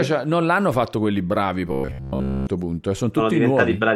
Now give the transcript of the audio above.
Cioè, non l'hanno fatto quelli bravi poi a un certo punto, eh, sono, sono tutti diventati nuovi. bravi